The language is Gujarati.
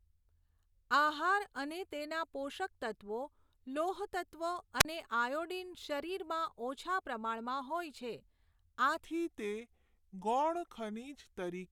આહાર અને તેના પોષક તત્ત્વો લોહતત્ત્વ અને આયોડીન શરીરમાં ઓછા પ્રમાણમાં હોય છે આથી તે ગૌણ ખનિજ તરીકે